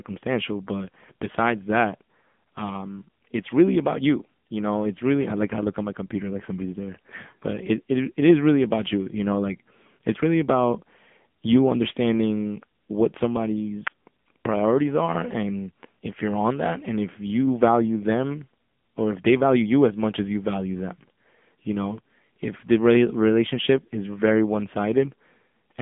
circumstantial, but besides that, um, it's really about you. You know, it's really I like I look on my computer like somebody's there, but it, it it is really about you. You know, like it's really about you understanding what somebody's priorities are and if you're on that and if you value them or if they value you as much as you value them you know if the re- relationship is very one-sided